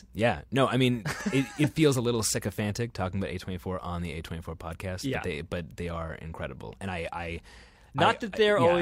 Yeah. No, I mean, it, it, feels a little sycophantic talking about A24 on the A24 podcast, yeah. but, they, but they are incredible. And I. I Not I, that they're I, yeah. always